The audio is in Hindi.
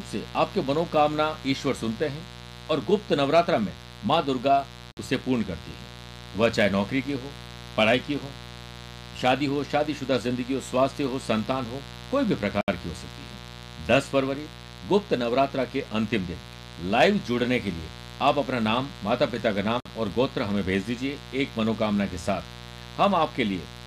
से आपके मनोकामना ईश्वर सुनते हैं और गुप्त नवरात्रा में माँ दुर्गा उसे पूर्ण करती है वह चाहे नौकरी की हो पढ़ाई की हो शादी हो शादीशुदा जिंदगी हो स्वास्थ्य हो संतान हो कोई भी प्रकार की हो सकती है दस फरवरी गुप्त नवरात्रा के अंतिम दिन लाइव जुड़ने के लिए आप अपना नाम माता पिता का नाम और गोत्र हमें भेज दीजिए एक मनोकामना के साथ हम आपके लिए